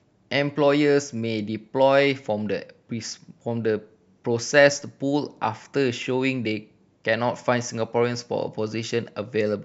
employers may employ from the from the processed pool after a showing they cannot find Singaporeans for a position available